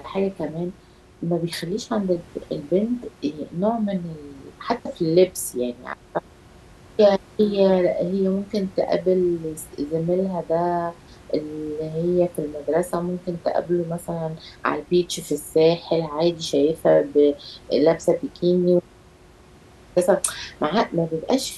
حاجة كمان ما بيخليش عند الب- البنت نوع من ال... حتى في اللبس يعني هي هي هي ممكن تقابل زميلها ده اللي هي في المدرسة ممكن تقابله مثلا على البيتش في الساحل عادي شايفها ب- لابسة بيكيني بس مع ما بيبقاش